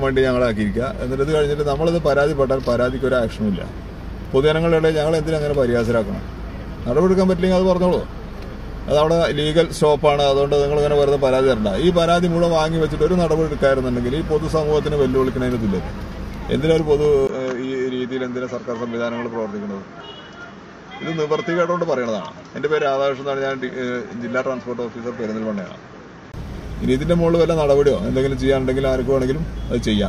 വേണ്ടി ഞങ്ങളാക്കിയിരിക്കുക എന്നിട്ട് ഇത് കഴിഞ്ഞിട്ട് നമ്മളിത് പരാതിപ്പെട്ടാൽ പരാതിക്ക് ഒരു ആക്ഷനും ഇല്ല പൊതുജനങ്ങളുടെ ഞങ്ങൾ എന്തിനും അങ്ങനെ പരിഹാസരാക്കണം നടപടിയെടുക്കാൻ പറ്റില്ലെങ്കിൽ അത് പറഞ്ഞോളൂ അതവിടെ ലീഗൽ സ്റ്റോപ്പാണ് അതുകൊണ്ട് നിങ്ങളിങ്ങനെ വെറുതെ പരാതി തരണ്ട ഈ പരാതി മുഴുവൻ വാങ്ങി വെച്ചിട്ട് ഒരു നടപടി എടുക്കാറുണ്ടെങ്കിൽ ഈ പൊതുസമൂഹത്തിന് വെല്ലുവിളിക്കുന്നതിന് തുല്യം എന്തിനാ ഒരു പൊതു ഈ രീതിയിൽ എന്തിനാ സർക്കാർ സംവിധാനങ്ങൾ പ്രവർത്തിക്കുന്നത് ഇത് നിവർത്തി കേട്ടുകൊണ്ട് പറയണതാണ് എൻ്റെ പേര് രാധാകൃഷ്ണൻ എന്നാണ് ഞാൻ ജില്ലാ ട്രാൻസ്പോർട്ട് ഓഫീസർ പെരുന്തൽമണ്ണയാണ് ഇനി ഇതിൻ്റെ മുകളിൽ വല്ല നടപടിയോ എന്തെങ്കിലും ചെയ്യാനുണ്ടെങ്കിൽ ആർക്കു വേണമെങ്കിലും അത് ചെയ്യാം